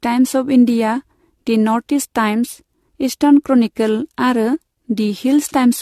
times of India, the North East Times, Eastern Chronicle आरो the hills